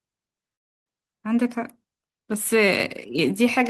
عندك حق بس دي حاجة